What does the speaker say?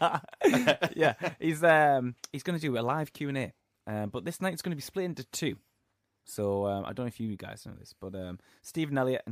yeah, he's um, he's going to do a live Q and A, um, but this night it's going to be split into two. So um, I don't know if you guys know this, but um, Stephen Elliott and